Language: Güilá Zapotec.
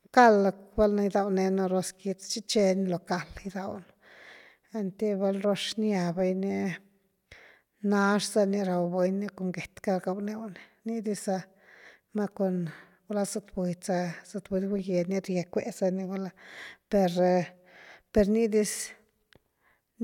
cald valna gidawne nú roz quitz chi che ni lo cald gydaw nú, einty val roz xnya vai’ni nax za ni raw buny cun get cka gaw new ni, ni diz za na cun, gulá zetbudy za, zetbudy buyee ni za ni rie cue za ni vala, per-per ni diz-ni